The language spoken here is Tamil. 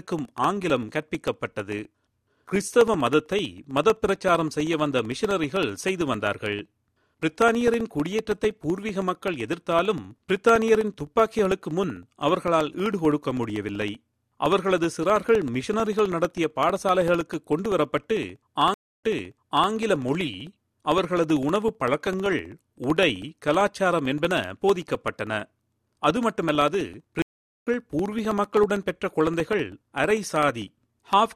ஆங்கிலம் கற்பிக்கப்பட்டது கிறிஸ்தவ மதத்தை மதப்பிரச்சாரம் செய்ய வந்த மிஷனரிகள் செய்து வந்தார்கள் பிரித்தானியரின் குடியேற்றத்தை பூர்வீக மக்கள் எதிர்த்தாலும் பிரித்தானியரின் துப்பாக்கிகளுக்கு முன் அவர்களால் ஈடுகொடுக்க முடியவில்லை அவர்களது சிறார்கள் மிஷனரிகள் நடத்திய பாடசாலைகளுக்கு கொண்டுவரப்பட்டு ஆங்கில மொழி அவர்களது உணவு பழக்கங்கள் உடை கலாச்சாரம் என்பன போதிக்கப்பட்டன அது மட்டுமல்லாது பிரித்தானியர்கள் பூர்வீக மக்களுடன் பெற்ற குழந்தைகள் அரை சாதி ஹாஃப்